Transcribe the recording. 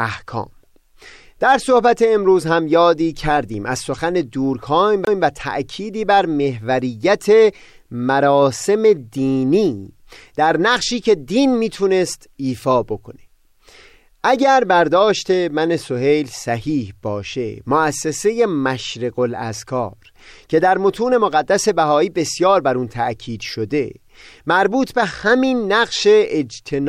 احکام در صحبت امروز هم یادی کردیم از سخن دورکایم و تأکیدی بر محوریت مراسم دینی در نقشی که دین میتونست ایفا بکنه اگر برداشت من سهیل صحیح باشه مؤسسه مشرق الاسکار که در متون مقدس بهایی بسیار بر اون تأکید شده مربوط به همین نقش اجتناب